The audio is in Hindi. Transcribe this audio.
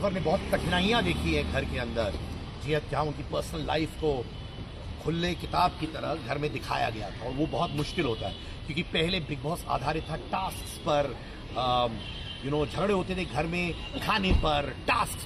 ने बहुत कठिनाइयां देखी है घर के अंदर जी जहाँ उनकी पर्सनल लाइफ को खुले किताब की तरह घर में दिखाया गया था और वो बहुत मुश्किल होता है क्योंकि पहले बिग बॉस आधारित था टास्क पर यू um, नो झगड़े होते थे घर में खाने पर टास्क